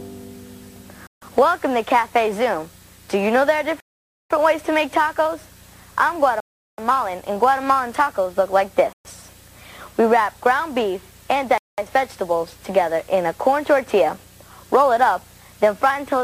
Welcome to Cafe Zoom. Do you know there are different ways to make tacos? I'm Guatemalan, and Guatemalan tacos look like this. We wrap ground beef and diced vegetables together in a corn tortilla, roll it up, then fry until